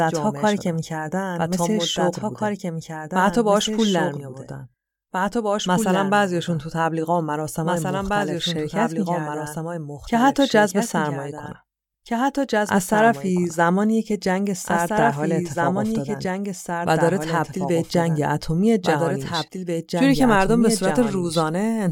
جامعه شدن و تا مدتها کاری که میکردن مثل شغل بوده و حتی باش پول در می مثلا بعضیشون تو تبلیغا و مراسم های مختلف شرکت میکردن که حتی جذب سرمایه کنن. از طرفی زمانی که جنگ سرد در حال اتفاق افتادنه و داره تبدیل به جنگ اتمی جهانی میشه.